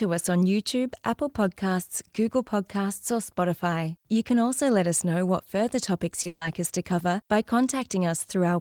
to us on YouTube, Apple Podcasts, Google Podcasts, or Spotify. You can also let us know what further topics you'd like us to cover by contacting us through our